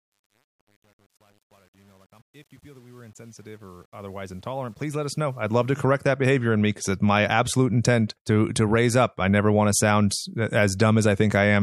media. You can reach out to us slasherspod at gmail.com. If you feel that we were insensitive or otherwise intolerant, please let us know. I'd love to correct that behavior in me because it's my absolute intent to to raise up. I never want to sound as dumb as I think I am